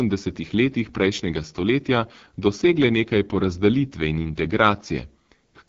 osemdesetih letih prejšnjega stoletja dosegle nekaj porazdelitve in integracije,